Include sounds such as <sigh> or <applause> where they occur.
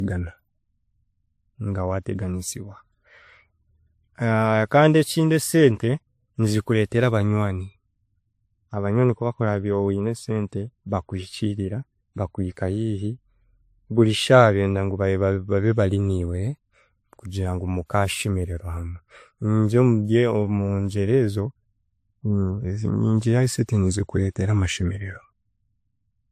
waategana ninga waateganisibwa <hesitation> kandi ekindi eseete nizikureetera abanywani, abanywani kubakureeba oine sente bakuhikiirira bakuhika hiihi, buri shaaha benda ngu ba- baabe bari niiwe kugira ngu mukaashemererwa, ningira omu rye omungyero ezo, ningira eseete nizikureetera amashemererwa.